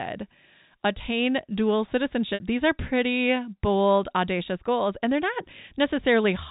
attain dual citizenship. These are pretty bold, audacious goals, and they're not necessarily